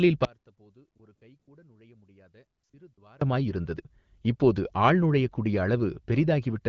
முதலில் துவாரமாயிருந்தது இப்போது ஆள் நுழையக்கூடிய அளவு பெரிதாகிவிட்டதே